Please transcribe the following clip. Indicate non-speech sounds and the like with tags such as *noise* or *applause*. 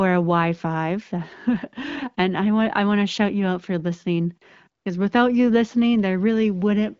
or a Y five. *laughs* and I want I want to shout you out for listening because without you listening, there really wouldn't